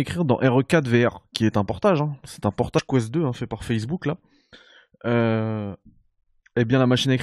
écrire dans e RE4 VR, qui est un portage, hein. c'est un portage Quest 2 hein, fait par Facebook là. Euh, eh bien la machine à